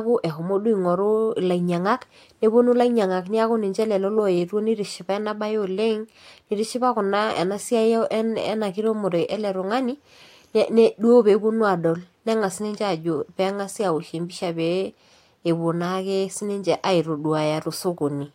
ehomo duo aing'oru ilainyiak neponu ilainyiang'ak neeku ninche lelo loyetuo nitishipa ena baye oleng itishipa kuna ena siai ena kiremore ele tung'ani ne duo peeponu adol neng'as ninche aajo peng'asi awoshie empisha pee epuo naake sininche aitoduaya tosokoni.